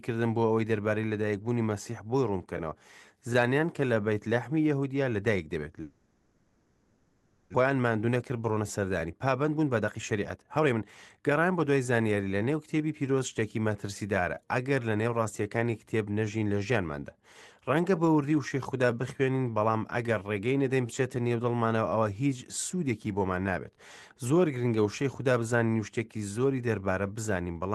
کردن بۆ ئەوەی دەربارەی لەدایکبوونی مەسیح بۆی ڕوومکەنەوە زانیان کە لە بەیت لەحمی یەهودیا لەدایک دەبێت خۆیان مادونە کرد بڕۆنە سەردانی پابند بوون بە دەقی شریعەت هەوڕێ من گەڕایان بۆ دوای زانیاری لە نێو کتێبی پیرۆز شتێکی مەترسیدارە ئەگەر لە نێو ڕاستیەکانی کتێب نەژین لە ژیانماندا ڕەنگە بە وردی وشێ خوددا بخوێنین بەڵام ئەگەر ڕێگەی نەدەین بچێتە نێو دڵمانەوە ئەوە هیچ سوودێکی بۆمان نابێت زۆر گرنگە وشەی خوددا بزانین شتێکی زۆری دەربارە بزانین بەڵام